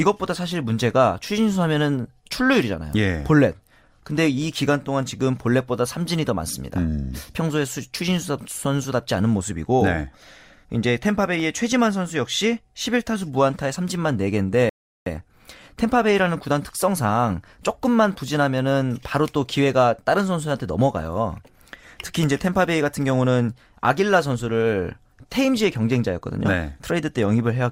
이것보다 사실 문제가 추신수 하면은 출루율이잖아요. 예. 볼넷. 근데 이 기간 동안 지금 볼넷보다 삼진이 더 많습니다. 음. 평소에 추신수 선수답지 않은 모습이고 네. 이제 템파베이의 최지만 선수 역시 11타수 무안타에 3진만 4개인데 템파베이라는 구단 특성상 조금만 부진하면은 바로 또 기회가 다른 선수한테 넘어가요. 특히 이제 템파베이 같은 경우는 아길라 선수를 테임즈의 경쟁자였거든요. 네. 트레이드 때 영입을 해왔기